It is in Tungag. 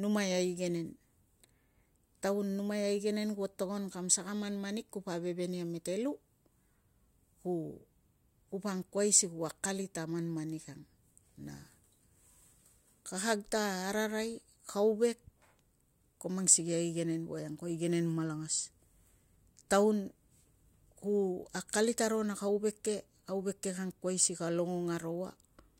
numai a igenen. Taun numai a igenen kuo togon kam saka manmanik kupo aiveven ia metelu, ku kupa angkuai si ku akalit a manmanik ang. Na kakag ta araraik kauvek ko mang sikei a igenen voiang ko igenen malangas. Taun ku akalit aro na kauvek ke, kauvek ke ko angkuai si longong aro ua,